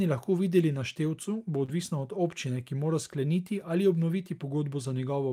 lahko videli na števcu, bo odvisno od občine, ki mora skleniti ali obnoviti pogodbo za njegovo